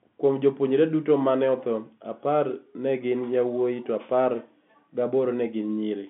Kuom jopuonjre duto ma ne otho, apar ne gin yawuowi to apar ga aboro ne gin nyiri.